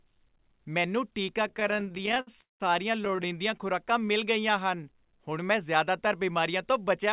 ਮੈਨੂੰ ਟੀਕਾਕਰਨ ਦੀਆਂ ਸਾਰੀਆਂ ਲੋੜੀਂਦੀਆਂ ਖ਼ੁਰਾਕਾਂ ਮਿਲ ਗਈਆਂ ਹਨ। ਹੁਣ ਮੈਂ ਜ਼ਿਆਦਾਤਰ ਬਿਮਾਰੀਆਂ ਤੋਂ ਬਚਿਆ